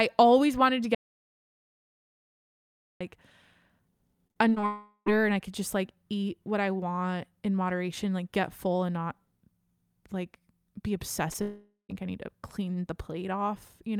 I always wanted to get like a normal eater and I could just like eat what I want in moderation, like get full and not like be obsessive think I need to clean the plate off, you